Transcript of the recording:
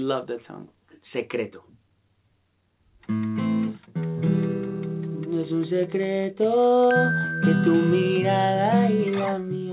love that song. Secreto. es un secreto que tu mirada y la mía